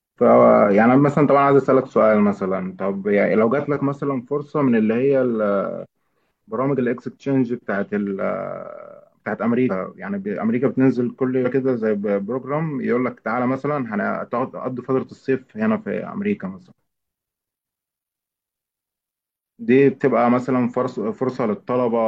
ف يعني أنا مثلا طبعا عايز أسألك سؤال مثلا طب يعني لو جات لك مثلا فرصة من اللي هي ال- برامج الاكسشينج بتاعت ال بتاعت أمريكا يعني ب- أمريكا بتنزل كل كده زي ب- بروجرام يقول لك تعالى مثلا هن- هتقعد تقضي فترة الصيف هنا في أمريكا مثلا دي بتبقى مثلا فرص فرصة للطلبة